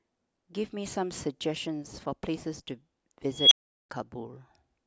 give me some suggestions for places to visit Kabul